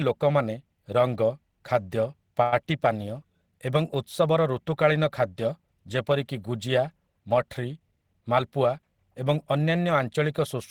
ଲୋକମାନେ ରଙ୍ଗ, ଖାଦ୍ୟ, ପାର୍ଟି ପାନୀୟ ଏବଂ ଉତ୍ସବର ଋତୁକାଳୀନ ଖାଦ୍ୟ ଯେପରିକି ଗୁଜିଆ, ମଠରୀ, ମାଲପୁଆ ଏବଂ ଅନ୍ୟାନ୍ୟ ଆଞ୍ଚଳିକ